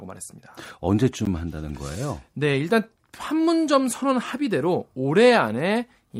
말했습니다. 언제쯤 한다는 거예요? 네, 일단 판문점 선언 합의대로 올해 안에 이